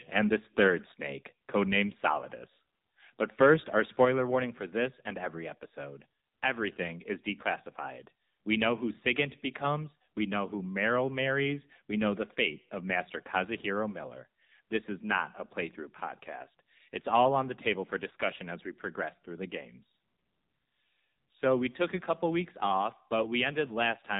and this third snake, codenamed Solidus. But first, our spoiler warning for this and every episode everything is declassified. We know who Sigint becomes, we know who Meryl marries, we know the fate of Master Kazuhiro Miller. This is not a playthrough podcast. It's all on the table for discussion as we progress through the games. So we took a couple weeks off, but we ended last time